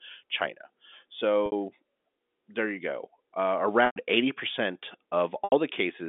China. So there you go. Uh, around 80% of all the cases